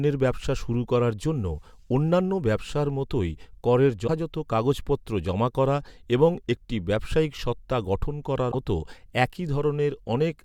ব্যবসা শুরু করার জন্য, অন্যান্য ব্যবসার মতই করের যথাযথ কাগজপত্র জমা করা এবং একটি ব্যবসায়িক সত্তা গঠন করার মতো একই ধরনের অনেক